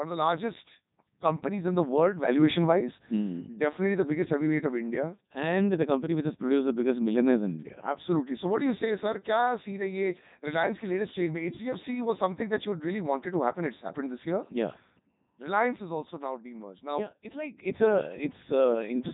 of the largest companies in the world valuation wise hmm. definitely the biggest heavyweight of india and the company which has produced the biggest millionaires in india absolutely so what do you say sir kya scene hai reliance ki latest change mein hdfc was something that you would really wanted to happen it's happened this year yeah Reliance is also now demerge now it's like it's it's